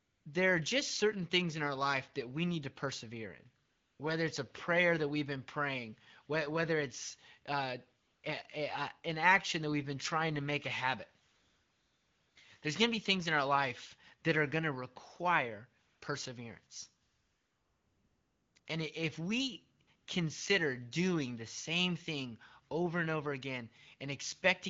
there are just certain things in our life that we need to persevere in. Whether it's a prayer that we've been praying, whether it's uh, a, a, an action that we've been trying to make a habit. There's going to be things in our life that are going to require perseverance. And if we consider doing the same thing over and over again and expecting